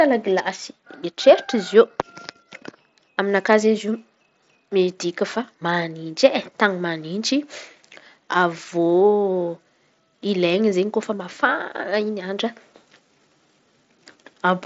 lagilasy mieritreritry izy io aminakà izen̈y. Izy io midika fa man̈itsy tan̈y manitsy avy eo ilain̈a rehefa mafana andra